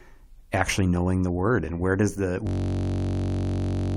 actually knowing the word and where does the where